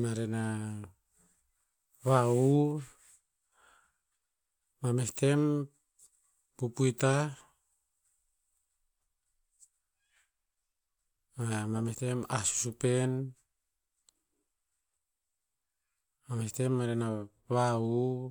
maren a vahuv. Mameh tem pupui tah. Mea mameh tem ah susupen. Mameh tem maren na vahuv.